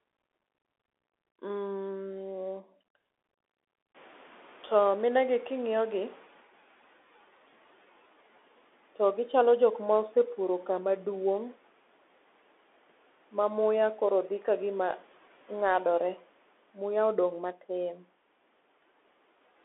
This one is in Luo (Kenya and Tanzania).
To mine gi king'iyo gi, to gichalo jok mosepuro kama guong' ma muya koro dhi kagima ng'adore. Muya odong' matin.